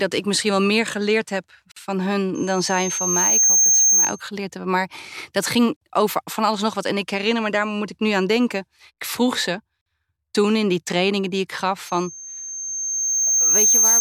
dat ik misschien wel meer geleerd heb van hun dan zij van mij. Ik hoop dat ze van mij ook geleerd hebben. Maar dat ging over van alles nog wat. En ik herinner me, daar moet ik nu aan denken. Ik vroeg ze toen in die trainingen die ik gaf van... Weet je, waar